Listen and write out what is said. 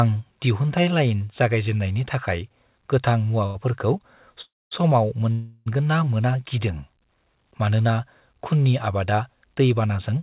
आं दिहुनथाय-लाइन जागायजेन्नायनि थाखाय गोथां-मुवाफोरखौ समाव मोनगोन ना मोना गिदों, मानोना खुननि आबादा दै-बानाजों